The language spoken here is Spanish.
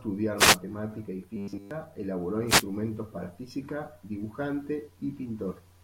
estudiar matemática y física, elaboró instrumentos para física, dibujante y pintor.